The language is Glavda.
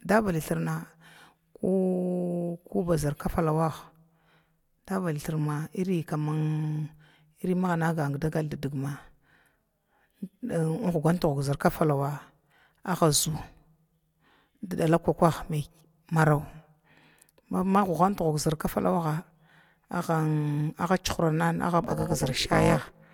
davalithrna kwubazir kafalawo davalithna irin maga nagana daglda vakithma ghugantghug kafalawa di dadakwakwang marawa ma magugant gwug kafalawaga agan agan cuhrana aga bagu zər shayg